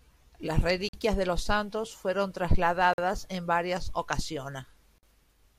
Las reliquias de los santos fueron trasladadas en varias ocasiona.